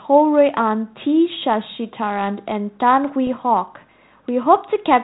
Ho Rui An T Sasitharan and Tan Hwee Hock we hope to capture